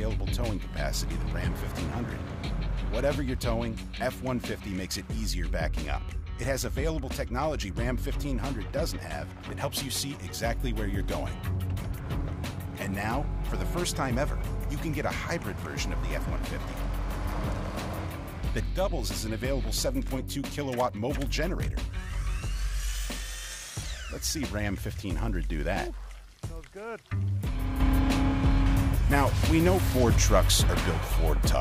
available towing capacity than Ram 1500. Whatever you're towing, F 150 makes it easier backing up. It has available technology Ram 1500 doesn't have that helps you see exactly where you're going. And now, for the first time ever, you can get a hybrid version of the F-150 that doubles as an available 7.2 kilowatt mobile generator. Let's see Ram 1500 do that. Sounds good. Now, we know Ford trucks are built Ford tough.